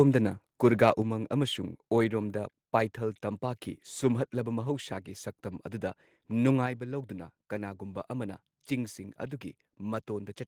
ꯀꯨꯔꯒ ꯎꯃꯪ ꯑꯃꯁꯨꯡ ꯑꯣꯏꯔꯣꯝꯗ ꯄꯥꯏꯊꯜ ꯇꯝꯄꯥꯛꯀꯤ ꯁꯨꯝꯍꯠꯂꯕ ꯃꯍꯧꯁꯥꯒꯤ ꯁꯛꯇꯝ ꯑꯗꯨꯗ ꯅꯨꯡꯉꯥꯏꯕ ꯂꯧꯗꯨꯅ ꯀꯅꯥꯒꯨꯝꯕ ꯑꯃꯅ ꯆꯤꯡꯁꯤꯡ ꯑꯗꯨꯒꯤ ꯃꯇꯣꯟꯗ